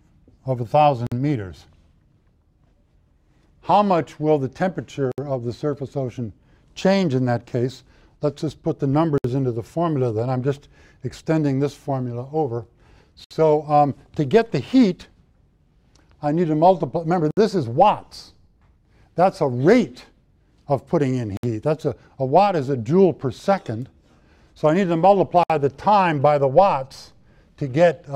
of 1,000 meters. How much will the temperature of the surface ocean change in that case? Let's just put the numbers into the formula then. I'm just extending this formula over. So um, to get the heat, I need to multiply. Remember, this is watts. That's a rate of putting in heat. That's a, a watt is a joule per second. So I need to multiply the time by the watts to get